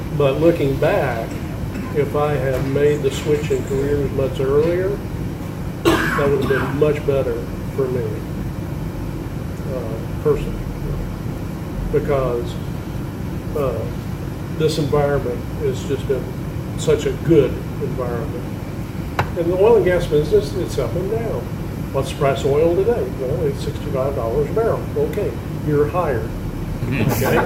But looking back, if I had made the switch in careers much earlier, that would have been much better for me, uh, personally, because uh, this environment is just a, such a good environment. And the oil and gas business, it's up and down. What's price oil today. You know, it's sixty-five dollars a barrel. Okay, you're hired. Okay,